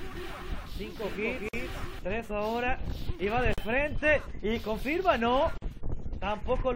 5 hits, 3 ahora, y va de frente, y confirma, no, tampoco